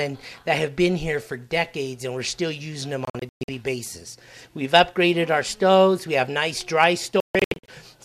that have been here for decades, and we're still using them on a daily basis. We've upgraded our stoves. We have nice dry storage,